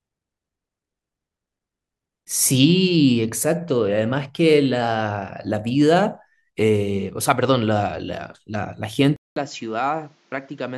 Sí, exacto. Y Además que la, la vida, eh, o sea, perdón, la, la, la, la gente de la ciudad prácticamente